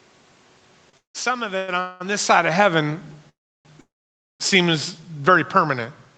Some of it on this side of heaven seems very permanent.